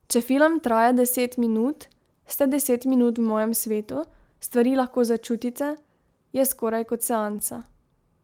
Če film traja deset minut, ste deset minut v mojem svetu, stvari lahko začutite, je skoraj kot seansa.